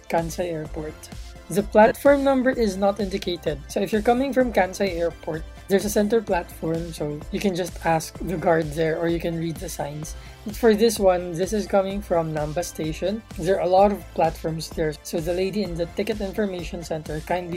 Kansai Airport. The platform number is not indicated. So if you're coming from Kansai Airport, there's a center platform, so you can just ask the guard there or you can read the signs. But for this one, this is coming from Namba Station. There are a lot of platforms there, so the lady in the ticket information center kindly